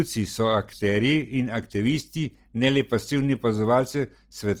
so akterji in aktivisti, ne le pasivni opazovalci sveta